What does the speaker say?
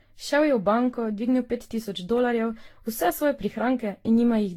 Šel je v banko, dvignil pet tisoč dolarjev, vse svoje prihranke, in jima jih